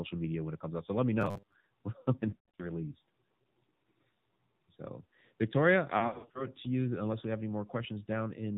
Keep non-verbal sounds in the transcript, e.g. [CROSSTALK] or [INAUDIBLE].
social media when it comes out. So let me know [LAUGHS] when that's released. So Victoria, I'll throw it to you unless we have any more questions down in